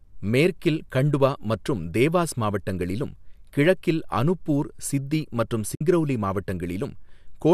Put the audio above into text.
மேற்கில் கண்ட்வா மற்றும் தேவாஸ் மாவட்டங்களிலும், கிழக்கில் அனுப்பூர், சித்தி மற்றும் சிங்ரௌலி மாவட்டங்களிலும்